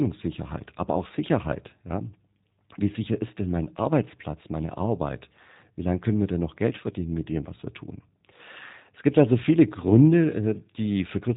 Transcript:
Planungssicherheit, aber auch Sicherheit. Ja? Wie sicher ist denn mein Arbeitsplatz, meine Arbeit? Wie lange können wir denn noch Geld verdienen mit dem, was wir tun? Es gibt also viele Gründe, äh, die verkürzte